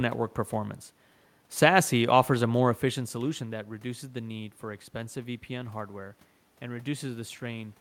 network performance. SASE offers a more efficient solution that reduces the need for expensive VPN hardware and reduces the strain